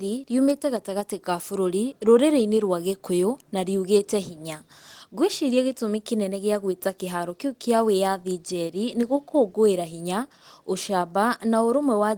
riumĩte gatagatĩ ka bũrũri rũrĩrĩ-inĩ rwa gĩkũyũ na riugite hinya. Ngwĩciria gĩtũmi kĩnene gĩa gwĩta kĩharo kĩu kĩa wĩyathi Njeri, nĩ gũkũngũĩra hinya, ũcamba na ũrũmwe wa